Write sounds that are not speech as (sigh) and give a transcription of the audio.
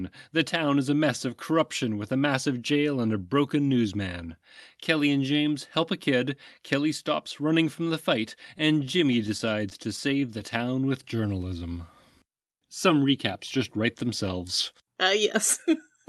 The town is a mess of corruption with a massive jail and a broken newsman. Kelly and James help a kid, Kelly stops running from the fight, and Jimmy decides to save the town with journalism. Some recaps just write themselves. Ah, uh, yes. (laughs)